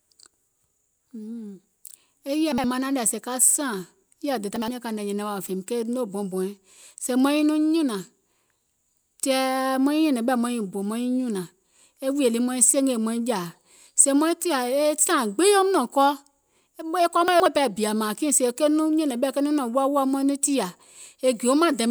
E yèɛ manaŋ lɛ̀ sèè ka sáàŋ, e yèɛ kȧìŋ nɛ dèda miɔ̀ŋ nyɛnɛŋ wa lɛ̀ wò fèìm ke noo bɔuŋ bɔ̀ùɛŋ, sèè maiŋ nɔŋ nyùnȧŋ tɛ̀ɛ̀ maiŋ bò maiŋ nyùnȧŋ, e wùìyè lii maiŋ senjè maiŋ jȧȧ, sèè maiŋ tìȧ e sȧaŋ gbiŋ eum nɔ̀ŋ kɔɔ, e kɔɔ mɔ̀ɛ̀ weè ɓɛɛ bìȧ mȧȧŋ kiìŋ, sèè ke nɔŋ nɔ̀ŋ wɔuwɔu maiŋ nɔŋ nyɛ̀nɛ̀ŋ ɓɛ̀ maiŋ nɔŋ tìȧ, è geèum maŋ dɛ̀mgbɛ̀